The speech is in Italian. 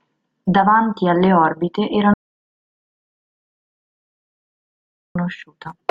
Davanti alle orbite erano sconosciuta.